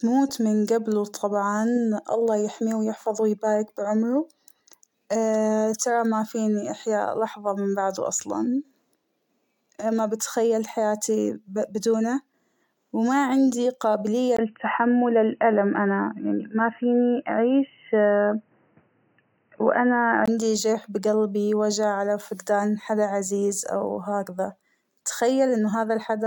بموت من قبله طبعاً ، الله يحميه ويحفظه ويبارك بعمره ترى ما فينى أحيا لحظة من بعده اصلاً ، ما بتخيل حياتى بدونه ، وما عندى قابلية لتحمل الألم أنا ، يعنى ما فينى أعيش وأنا عندى جرح بقلبى وجع على فقدان حدا عزيزأو هكذا تخيل أنه هاذا الحدا